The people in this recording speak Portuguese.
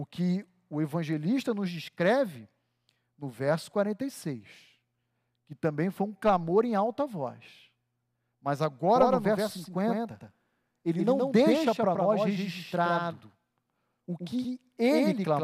que o evangelista nos descreve no verso 46, que também foi um clamor em alta voz. Mas agora no verso 50, ele não deixa para nós registrado o que ele clamou.